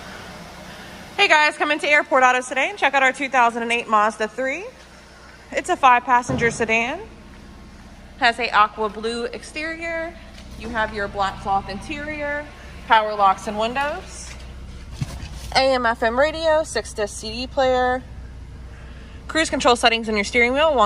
Hey guys, come into Airport Autos today and check out our 2008 Mazda 3. It's a five passenger sedan, has a aqua blue exterior. You have your black cloth interior, power locks and windows, AM FM radio, six disc CD player, cruise control settings in your steering wheel along